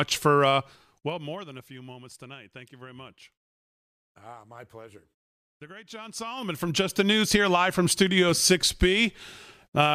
much for uh, well more than a few moments tonight. Thank you very much. Ah, my pleasure. The great John Solomon from Just the News here, live from Studio Six B. Uh,